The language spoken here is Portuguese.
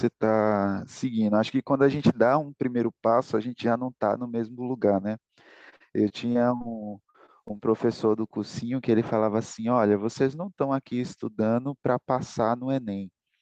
está seguindo. Acho que quando a gente dá um primeiro passo, a gente já não está no mesmo lugar, né? Eu tinha um, um professor do cursinho que ele falava assim: Olha, vocês não estão aqui estudando para passar no Enem.